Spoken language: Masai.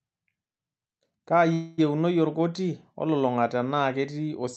kaayieunoyu orkoti olulung'a tenaa ketii